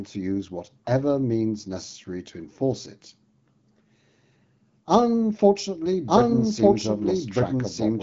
to use whatever means necessary to enforce it. Unfortunately, Britain seemed to have lost track of what